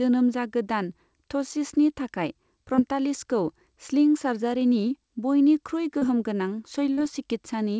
जोनोम जागोदान प्तसिसनि थाखाय फ्रन्टालिसखौ स्लिं सार्जारीनि बयनिख्रुइ गोहोमगोनां शल्य चिकित्सानि